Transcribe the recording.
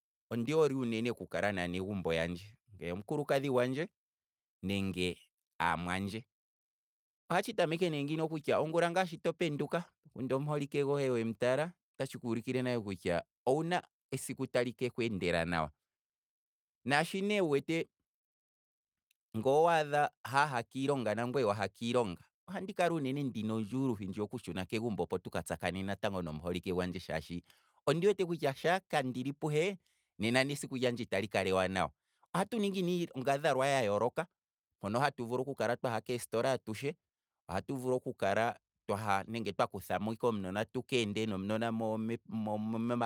ondi hole uunene okukala naanegumbo yandje, ngee omukulukadhi gwandje nenge aamwandje, ohatshi tameke nee ngino kutya, ongula shi topenduka, kunda omuholike gohe wemutala, otatshi kuulikile nale kutya owuna esiku tali kekweendela nawa, naashi ne wu wete, nge owaadha aha kiilonga nangweye waha kiilonga, ohandi kala uunene ndina ondjuuluthi ndjiya hoku tshuna kegumbo opo tuka tsakanene nomuholike gwandje shaashi ondi wete kutya shaa kandili puhe, nena nesiku lyandje itali kala ewaanwa, ohatu ningi ne iinyangadhalwa ya yooloka, mpono hatu vulu okukala twaha keesitola atushe, ohatu vulu okukala twaha, nenge twaku thamo ike omunona tu keende nomunona mo- mo- mo- moma